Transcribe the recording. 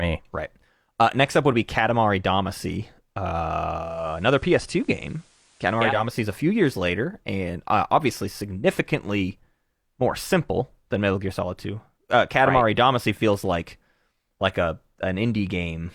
me. Right. Uh, next up would be Katamari Damacy, uh, another PS2 game. Katamari yeah. Damacy is a few years later, and uh, obviously significantly more simple than Metal Gear Solid 2. Uh, Katamari right. Damacy feels like like a an indie game